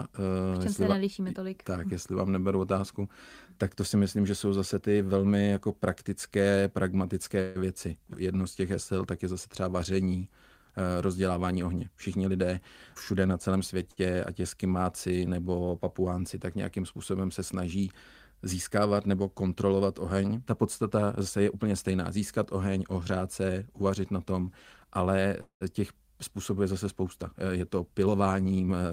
Eh, v čem se nelišíme tolik. Tak, jestli vám neberu otázku, tak to si myslím, že jsou zase ty velmi jako praktické, pragmatické věci. Jedno z těch hesel tak je zase třeba vaření, eh, rozdělávání ohně. Všichni lidé všude na celém světě, ať eskimáci nebo papuánci, tak nějakým způsobem se snaží získávat nebo kontrolovat oheň. Ta podstata zase je úplně stejná. Získat oheň, ohřát se, uvařit na tom, ale těch způsobů je zase spousta. Eh, je to pilováním, eh,